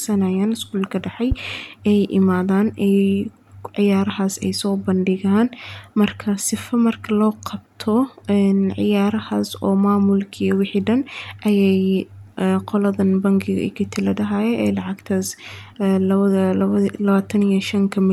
ciyaraha kasoo qeyb galaan, marka lacagtaas xaagaas ayeey ku